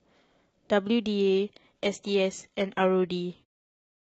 W D A S T S and R O D